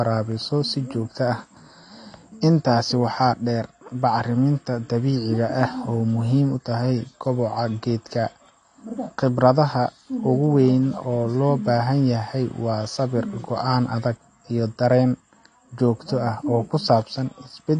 uwaraabiso si joogta ah, intaas waxaa deer bacraminta dabiiciga ah oo muhiim utahay koboca geedka, khibradaha ugu weyn oo loo bahan yahay waa Sabir, goaan adag iyo dareen joogto ah oo kusaabsan is